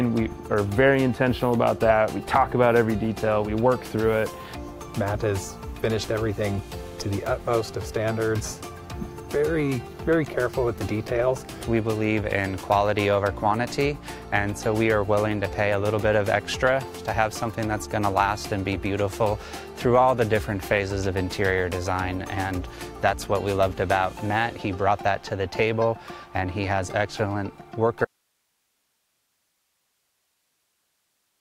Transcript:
we are very intentional about that. We talk about every detail, we work through it. Matt has finished everything to the utmost of standards, very, very careful with the details. We believe in quality over quantity, and so we are willing to pay a little bit of extra to have something that's gonna last and be beautiful through all the different phases of interior design, and that's what we loved about Matt. He brought that to the table, and he has excellent workers just